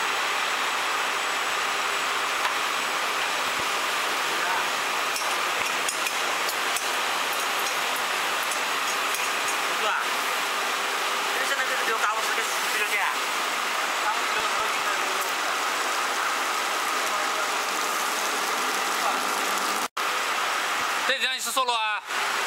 再讲一次，烧了啊！